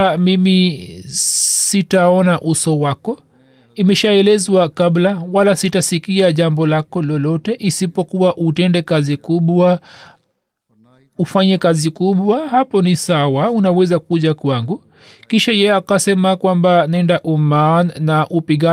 mimi sitaona uso wako imeshaelezwa kabla wala sitasikia jambo lako lolote isipokuwa utende kazi kubwa ufanye kazi kubwa hapo ni sawa unaweza kuja kwangu kisha ye akasema kwamba nenda uman na upigane